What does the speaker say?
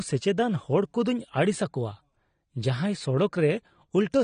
ᱥᱮᱪᱮᱫᱟᱱ ᱦᱚᱲ ᱠᱚᱫᱚᱧ ᱟᱹᱲᱤᱥ ᱟᱠᱚᱣᱟ ᱡᱟᱦᱟᱭ ᱥᱚᱲᱚᱠ ᱨᱮ ᱩᱞᱴᱟᱹ